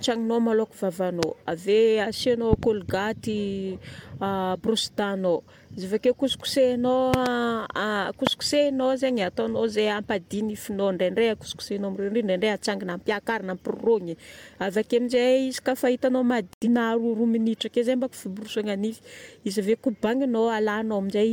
hontsagninao maloha ny vavanao. Ave asiagnao colgate brosy dent-nao. Izy avake kosikosehagnao kosikosehagnao zaigny e, ataonao zay hampadio ny nifinao. Ndraindray akosikosehagnao, ndraindray atsangana ampiakarina ampirorògny. Avake aminjay izy kafa hitanao madio na roa roa minitra ake manko fiborosiagna nify, izy ave kobagninao, alagnao aminjay